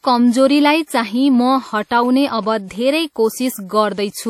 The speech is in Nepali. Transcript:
कमजोरीलाई चाहिँ म हटाउने अब धेरै कोसिस गर्दैछु।